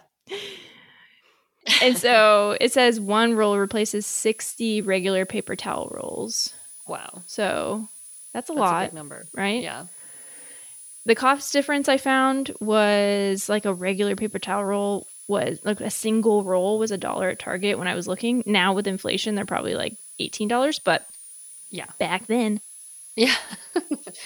and so it says one roll replaces 60 regular paper towel rolls. Wow. So that's a that's lot. A number. Right? Yeah. The cost difference I found was like a regular paper towel roll was like a single roll was a dollar at Target when I was looking. Now with inflation, they're probably like $18, but yeah. Back then. Yeah.